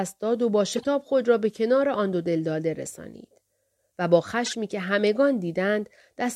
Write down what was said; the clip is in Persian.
دست داد و با شتاب خود را به کنار آن دو دلداده رسانید و با خشمی که همگان دیدند دست